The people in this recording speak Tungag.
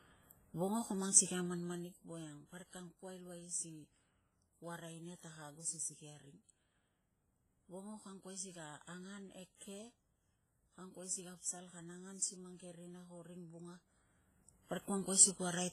Vongo ko man sikei a manmanik voiang parik ka ang kuai luai si ku arai nia ta ka ago si sikeii a ring. Vongo ka angkuai si ka angan eke, ka angkuai si ka pasal kan angan si mang ke rina ko ring vunga, parik ku angkuai si ku arai